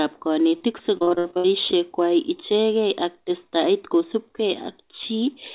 konetik sikoro boishekwai ichekee ak testait kosubke ak chi